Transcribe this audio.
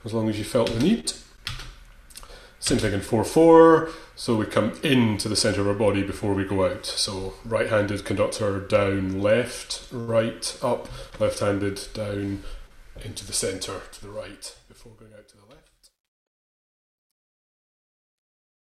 as long as you felt the need. Same thing in 4-4, so we come into the centre of our body before we go out. So right-handed conductor down, left, right, up, left-handed down, into the centre, to the right, before going out to the left. And